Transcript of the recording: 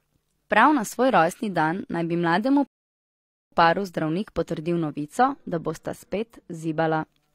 Prav na svoj rojstni dan naj bi mlademu paru zdravnik potrdil novico, da bosta spet zibala.